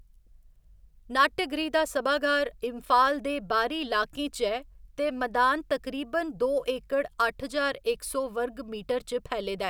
नाट्यगृह दा सभागार इम्फाल दे बाह्‌री लाकें च ऐ ते मदान तकरीबन दो एकड़ अट्ठ ज्हार इक सौ वर्ग मीटर च फैले